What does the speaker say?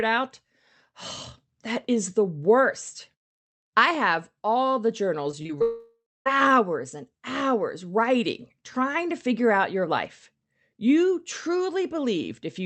it out, that is the worst. I have all the journals you hours and hours writing, trying to figure out your life. You truly believed if you